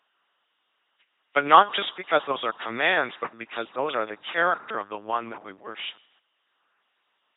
But not just because those are commands, but because those are the character of the one that we worship.